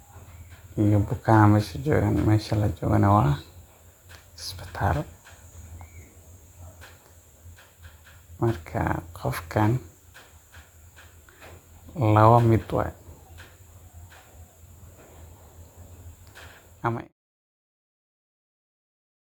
iyo bukaan ayaa meesha jooga. Meesha la joogo-na waa isbitaal. Marka, qofkaan laba mid wuu noqon karaa — waa inuu